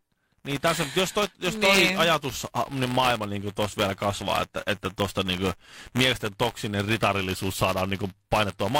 Niin tässä, jos toi, jos toi niin. ajatus, niin maailma niin tuossa vielä kasvaa, että, että tuosta niin miesten toksinen ritarillisuus saadaan niin painettua maan